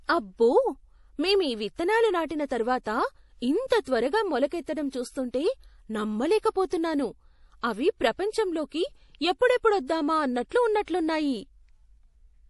అబ్బో, మేం ఈ విత్తనాలు నాటిన తర్వాత ఇంత త్వరగా మొలకెత్తడం చూస్తుంటే నమ్మలేకపోతున్నాను. అవి ప్రపంచంలోకి ఎప్పుడెప్పుడు వద్దామా అన్నట్లు ఉన్నట్లున్నాయి!